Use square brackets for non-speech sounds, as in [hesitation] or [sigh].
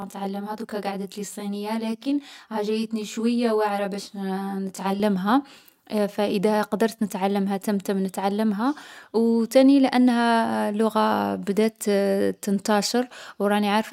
نتعلّمها. ضركا قعدتلي الصينية، لكن راها جايتني شوية واعرة باش [hesitation] نتعلمها. [hesitation] فإذا قدرت نتعلمها تم تم نتعلمها، او تاني لأنها [hesitation] لغة بدات تنتشر و راني عارفة